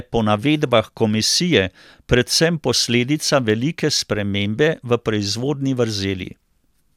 po navedbah komisije predvsem posledica velike spremembe v proizvodni vrzeli.